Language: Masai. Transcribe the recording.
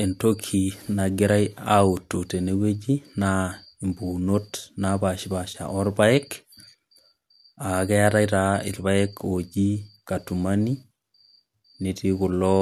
entoki nagirai autu teewueji, naa impukunot oolpaek, aa keatai naa ilpaek ooji Katumani netii kulo